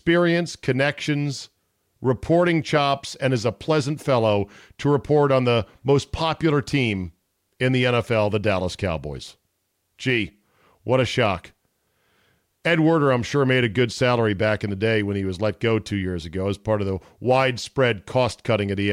experience, connections, reporting chops, and is a pleasant fellow to report on the most popular team in the NFL, the Dallas Cowboys. Gee, what a shock. Ed Werder, I'm sure, made a good salary back in the day when he was let go two years ago as part of the widespread cost cutting at